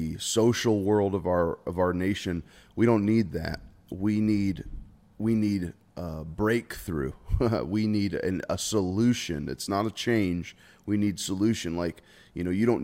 social world of our of our nation. We don't need that. We need we need a breakthrough. we need an, a solution. It's not a change. We need solution. Like you know, you don't